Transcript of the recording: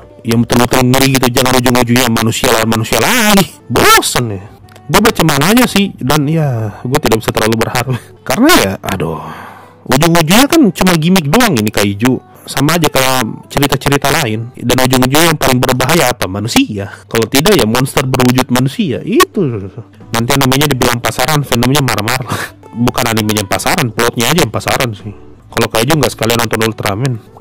yang betul-betul ngeri gitu. Jangan ujung-ujungnya manusia lawan manusia lagi. Bosen ya. Gue baca manganya sih dan ya gue tidak bisa terlalu berharap. Karena ya aduh ujung-ujungnya kan cuma gimmick doang ini kaiju sama aja kayak cerita-cerita lain dan ujung-ujungnya yang paling berbahaya apa manusia kalau tidak ya monster berwujud manusia itu nanti animenya dibilang pasaran filmnya marah-marah bukan animenya yang pasaran plotnya aja yang pasaran sih kalau kaiju nggak sekalian nonton Ultraman